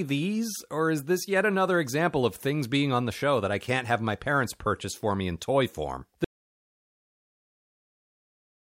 these? Or is this yet another example of things being on the show that I can't have my parents purchase for me in toy form? The